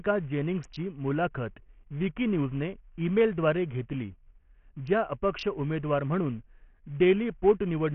जेनिंग्सची मुलाखत विकिन्यूजने ईमेलद्वारे घेतली, ज्या अपक्ष उमेदवार म्हणून डेली पोटनिवडणुकीत